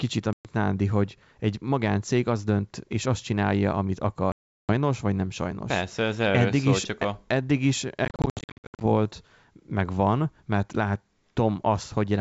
kicsit, amit Nándi, hogy egy magáncég az dönt, és azt csinálja, amit akar. Sajnos, vagy nem sajnos. Persze, ez erről eddig szól, is, csak a... Eddig is Echo Chamber volt, meg van, mert lát, látom az, hogy